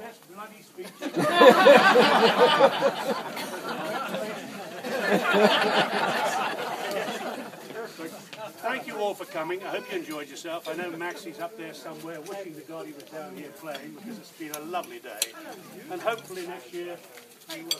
best bloody speech I've ever Thank you all for coming. I hope you enjoyed yourself. I know Maxie's up there somewhere wishing to God he was down here playing because it's been a lovely day. And hopefully next year we will